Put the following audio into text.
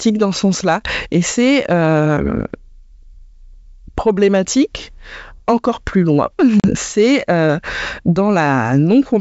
dans ce sens-là. Et c'est euh, problématique encore plus loin. C'est dans la non-convergence